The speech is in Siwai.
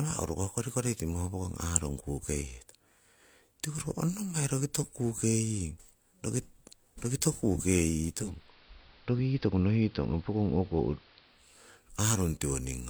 Nawa' urukoh korikori timo ho pokong aarung kukeihetong, tiko ro ong nommai roki toku kukeying, roki toku kukeyitong, roki yii toku nohitong ong pokong o'ko aarung tiwoning